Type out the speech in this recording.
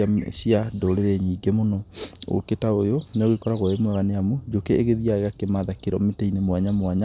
cia ndũrĩrĩ nyingĩ mũno. Ũkĩ ta ũyũ nĩ ũgĩkoragwo wĩ mwega nĩ amu, njũkĩ ĩgithiaga ĩgakĩmatha kĩro mĩtĩ-inĩ mwanya mwanya,